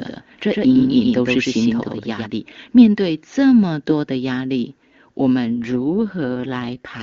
的。这隐隐都是心头的压力。面对这么多的压力，我们如何来排